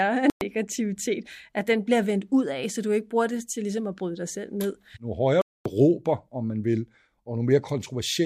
være af negativitet, at den bliver vendt ud af, så du ikke bruger det til ligesom at bryde dig selv ned. Nu højere du råber, om man vil, og nu mere kontroversielt